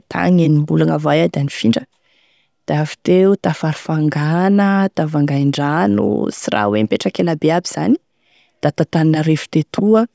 tagny enimbolagny avao iay da nifindra, da avy teo ta Farafangana, ta Vangaindrano sy raha hoe nipetraky ela be aby zany da ta Antananarivo tetoa,